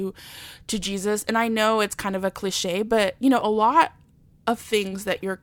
to Jesus. And I know it's kind of a cliche, but you know, a lot of things that your